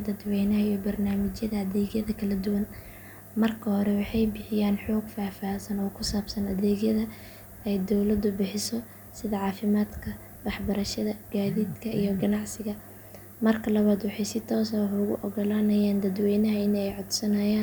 dadweynaha iyo barnaamijyada adeegyada kala duwan. Marka hore waxay bixiyaan xog faahfaahsan oo ku saabsan adeegyada ay dowladdu bixiso sida caafimaadka, waxbarashada, gaadiidka iyo ganacsiga. Marka labaad waxay si toos ah ugu oggolaanayaan dadweynaha in